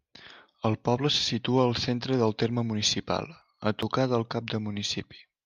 El poble se situa al centre del terme municipal, a tocar del cap de municipi.